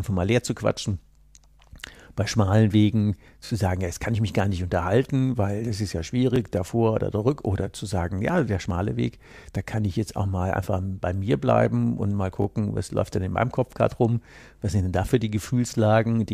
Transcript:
einfach mal leer zu quatschen bei schmalen Wegen zu sagen, ja, jetzt kann ich mich gar nicht unterhalten, weil es ist ja schwierig, davor oder zurück, oder zu sagen, ja, der schmale Weg, da kann ich jetzt auch mal einfach bei mir bleiben und mal gucken, was läuft denn in meinem Kopf gerade rum, was sind denn da für die Gefühlslagen, die